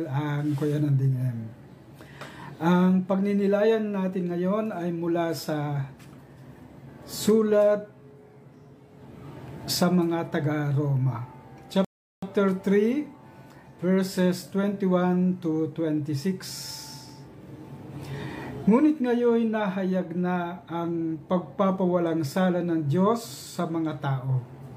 ang Kuya Nanding M. Ang pagninilayan natin ngayon ay mula sa sulat sa mga taga-Roma. Chapter 3 verses 21 to 26 Ngunit ngayon nahayag na ang pagpapawalang sala ng Diyos sa mga tao